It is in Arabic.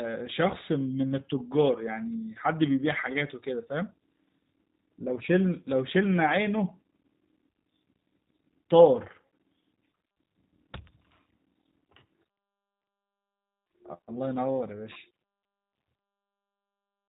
آه شخص من التجار يعني حد بيبيع حاجات وكده فاهم لو شل لو شلنا عينه طار الله ينور يا باشا